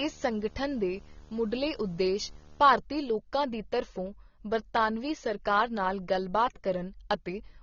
ਇਸ ਸੰਗਠਨ ਦੇ ਮੁਢਲੇ ਉਦੇਸ਼ ਭਾਰਤੀ ਲੋਕਾਂ ਦੀ ਤਰਫੋਂ ਬਰਤਾਨਵੀ ਸਰਕਾਰ ਨਾਲ ਗੱਲਬਾਤ ਕਰਨ ਅਤੇ